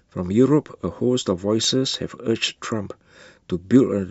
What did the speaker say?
from Europe A host of voices have urged Trump to build on